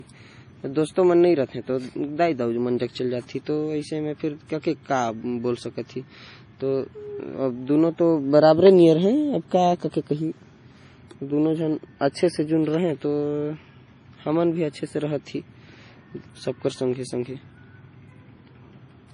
हमन ला दोनों कति बराबर के संबंध रखे के चाहि।